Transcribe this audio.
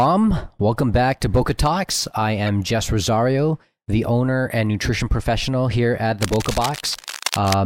Guam, welcome back to Boca Talks. I am Jess Rosario, the owner and nutrition professional here at the Boca Box. Um,